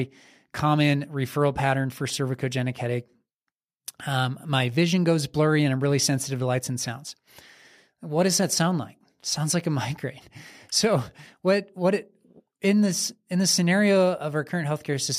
common referral pattern for cervicogenic headache. Um, my vision goes blurry and I'm really sensitive to lights and sounds. What does that sound like? sounds like a migraine. So what what it in this in the scenario of our current healthcare